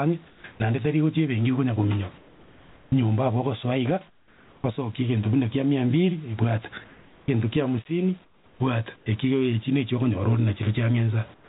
age, naende, tangochi ebengi okanya lominyoka. Nyomba agwo ogoroa iga osoki, egento mbuna kia mia mbiri, ebwata, egeto kia hamsini. Ichio na chiokonyora ore na chio nsa.